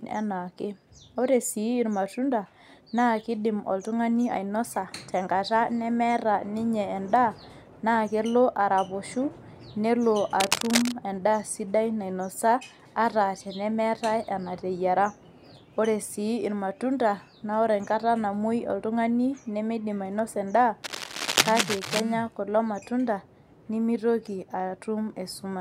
anaake. Ore sii irmatunda naa kidim oltungani ainosa tenkata nemeeta ninye endaa naa kelo araposhu , naa kelo atum endaa sidai ata tenemeetae enateyiera. Ore sii irmatunda naa ore enkata namwoi oltungani nimidim ainosa endaa , kake kenya kulo matunda nimitoki atum esumash.